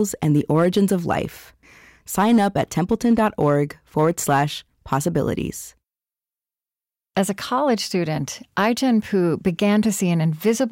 and the origins of life. Sign up at templeton.org forward slash possibilities. As a college student, Ai-jen began to see an invisible